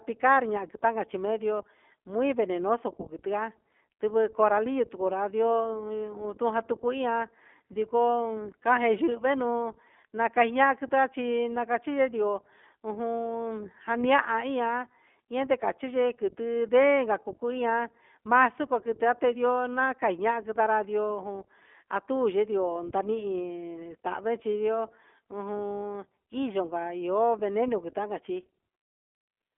picar tacan chi medio muy venenoso cuu quitian sivɨ coralillo tu va ra ndio tu ja tuci ia ndicoo caje yi venu na cae quiti a ca chi eyoo ujun janiaha ian e te cajian quiti ndee ca cu cuian maan si que quiti quian va va ca ra ndio a tu ye ndio nda nihin tahan ve chi io ujun iyo va io veneno cuu ta chi.